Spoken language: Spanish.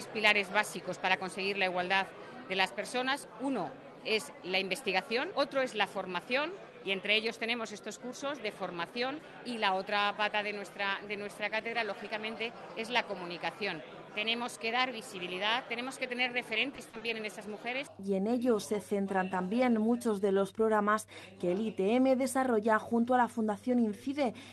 pilares básicos para conseguir la igualdad de las personas. Uno es la investigación, otro es la formación y entre ellos tenemos estos cursos de formación y la otra pata de nuestra, de nuestra cátedra, lógicamente, es la comunicación. Tenemos que dar visibilidad, tenemos que tener referentes también en esas mujeres. Y en ello se centran también muchos de los programas que el ITM desarrolla junto a la Fundación Incide